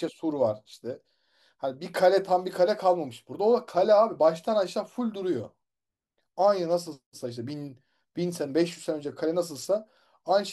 şey sur var işte. Hani bir kale tam bir kale kalmamış burada. O kale abi baştan aşağı full duruyor. Aynı nasılsa işte bin, bin sene 500 sene önce kale nasılsa aynı